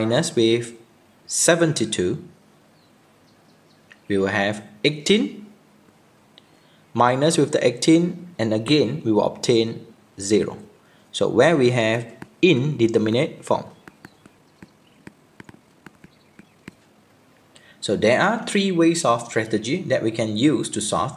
minus with 72 we will have 18 minus with the 18 and again we will obtain 0 so where we have indeterminate form. So there are three ways of strategy that we can use to solve